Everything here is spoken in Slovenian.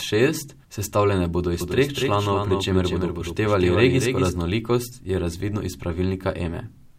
šest, sestavljene bodo iz treh članov, pri čemer bodo upoštevali regijsko raznolikost, je razvidno iz pravilnika Eme.